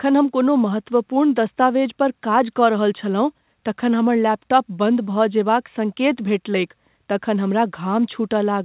हम कोनो महत्वपूर्ण दस्तावेज पर काज कऽ रहल छलहुँ तखन हमर लैपटॉप बंद भऽ जयबाक संकेत भेटलैक तखन हमरा घाम छुटए